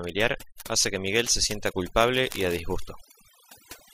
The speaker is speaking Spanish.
familiar hace que Miguel se sienta culpable y a disgusto.